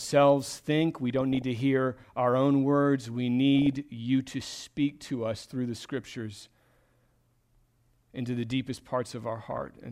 ourselves think. We don't need to hear our own words. We need you to speak to us through the scriptures into the deepest parts of our heart. And